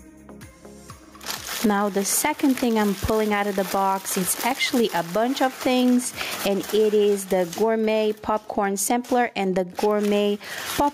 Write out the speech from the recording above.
Now the second thing I'm pulling out of the box is actually a bunch of things and it is the gourmet popcorn sampler and the gourmet